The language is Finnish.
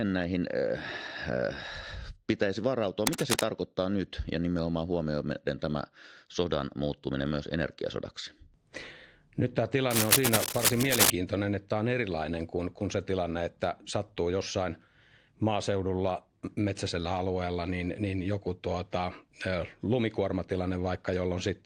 näihin pitäisi varautua? Mitä se tarkoittaa nyt ja nimenomaan huomioiden tämä sodan muuttuminen myös energiasodaksi? Nyt tämä tilanne on siinä varsin mielenkiintoinen, että tämä on erilainen kuin, kuin se tilanne, että sattuu jossain maaseudulla metsäisellä alueella, niin, niin joku tuota, lumikuormatilanne vaikka, jolloin sitten